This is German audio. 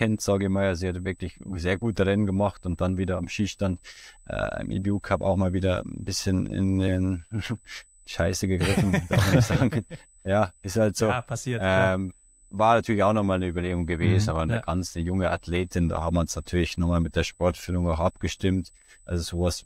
sage ich mal. Sie hat wirklich sehr gute Rennen gemacht und dann wieder am Skistand äh, im EBU Cup auch mal wieder ein bisschen in, den Scheiße gegriffen, darf man sagen. ja, ist halt so. Ja, passiert. Ähm, war natürlich auch nochmal eine Überlegung gewesen, mhm, aber eine ja. ganz eine junge Athletin, da haben wir uns natürlich nochmal mit der Sportführung auch abgestimmt. Also sowas